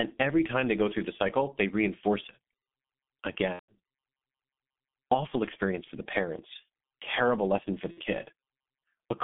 And every time they go through the cycle, they reinforce it. Again. Awful experience for the parents, terrible lesson for the kid. A